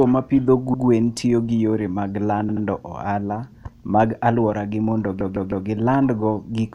ma pidho gwen tiyo gi yore mag lando ohala mag alworagi mondo gilandgo gik